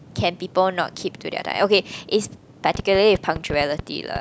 can people not keep to their time okay it's particularly with punctuality lah